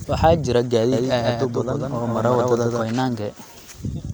waxaa jira gaadiid aad u badan oo mara wadada koinange